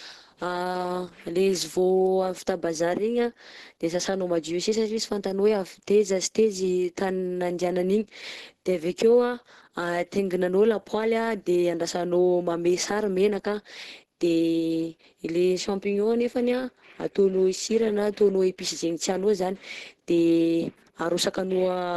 le izy voa avy ta bazary igny anh de sasanao madio si satria sy fantanao hoe avy taiza sy taiza i tany nandianany igny, de avy akeo anh atainginanao lapoaly anh de andrasanao mamay sara menaka, de ilay champignon anefany anh ataonao sira na ataonao episy zainy tianao zany de arotsakanao